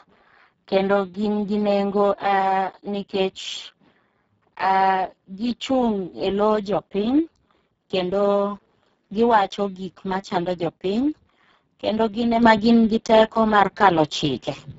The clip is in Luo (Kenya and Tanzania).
kendo gin gi nengo nikech gichung' e lowo jopiny kendo giwacho gik machando jopiny, kendo gin ema gin gi teko mar kalo chike